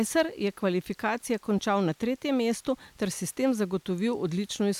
Gajser je kvalifikacije končal na tretjem mestu ter si s tem zagotovil odlično